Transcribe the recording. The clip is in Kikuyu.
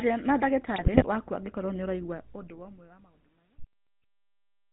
Aria na ndagĩtarĩ waku angĩkorũo nĩ ũraigua ũndũ o na ũmwe wa maũndu maya:kũhiũha mwĩrĩ.